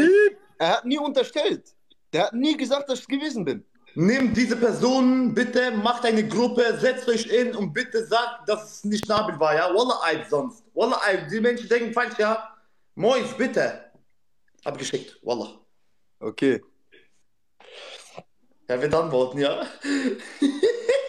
Dieb! Er hat nie unterstellt. Der hat nie gesagt, dass ich gewesen bin. Nimm diese Personen, bitte macht eine Gruppe, setzt euch in und bitte sagt, dass es nicht Nabil war, ja? Wallah Eid sonst. Wallah Eid, die Menschen denken falsch, ja? Mois, bitte. Abgeschickt, Wallah. Okay. Er wird antworten, ja.